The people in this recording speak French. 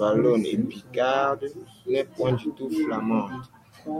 wallone et picarde n'est point du tout flamande.